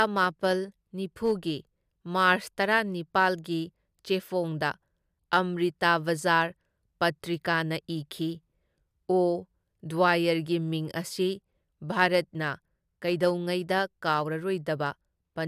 ꯇꯔꯥꯃꯥꯄꯜ ꯅꯤꯐꯨ ꯒꯤ ꯃꯥꯔꯁ ꯇꯔꯥꯅꯤꯄꯥꯜ ꯒꯤ ꯆꯦꯐꯣꯡꯗ ꯑꯝꯔꯤꯇ ꯕꯖꯥꯔ ꯄꯠꯇ꯭ꯔꯤꯀꯥꯅ ꯏꯈꯤ, ꯑꯣ ꯗ꯭ꯋꯥꯌꯔꯒꯤ ꯃꯤꯡ ꯑꯁꯤ ꯚꯥꯔꯠꯅ ꯀꯩꯗꯧꯉꯩꯗ ꯀꯥꯎꯔꯔꯣꯏꯗꯕ